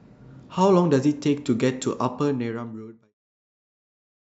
How Long Does IT Take to get to Upper Neram Road By Taxi